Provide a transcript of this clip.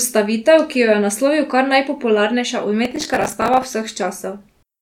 Postavitev, ki jo je naslovil kar Najpopularnejša umetniška razstava vseh časov!